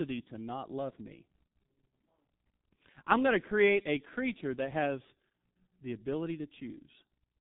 to not love me. I'm going to create a creature that has the ability to choose.